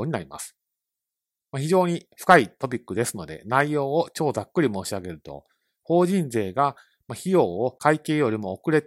になります。非常に深いトピックですので、内容を超ざっくり申し上げると、法人税がま費用を会計よりも遅れ